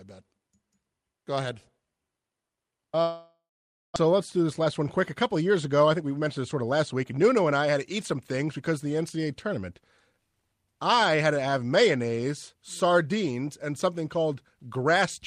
bet. Go ahead. Um, so let's do this last one quick. A couple of years ago, I think we mentioned this sort of last week. Nuno and I had to eat some things because of the NCAA tournament. I had to have mayonnaise, sardines, and something called grass